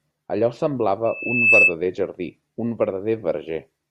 allò semblava un verdader jardí, un verdader verger.